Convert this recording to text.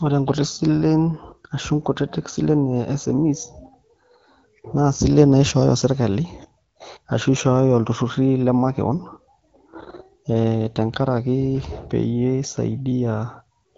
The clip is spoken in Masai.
Ore nkuti silen ashu nkutitik silen e SMEs naa isilen naishooyo sirkali ashu ishooyo ilturruri le makewon ee tenkaraki peyie isaidia